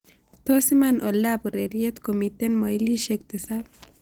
Tos' iman oldab urereiet komiten mailisiek tisap